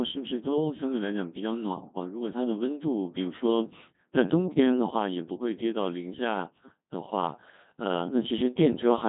是不是都相对来讲比较暖和，如果它的温度，比如说在冬天的话，也不会跌到零下。的话，呃，那其实电车还